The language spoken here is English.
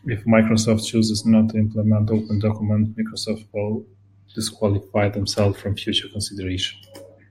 If Microsoft chooses not to implement OpenDocument, Microsoft will disqualify themselves from future consideration.